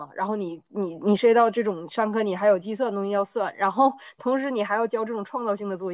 嘛。然后你你你涉及到这种上课，你还有计算东西要算，然后同时你还要交这种创造性的作